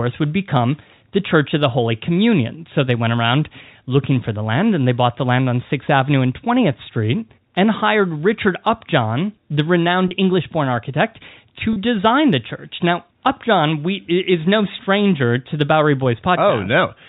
course, would become the Church of the Holy Communion. So they went around looking for the land and they bought the land on 6th Avenue and 20th Street and hired Richard Upjohn, the renowned English born architect, to design the church. Now, Upjohn we, is no stranger to the Bowery Boys oh, podcast. Oh, no.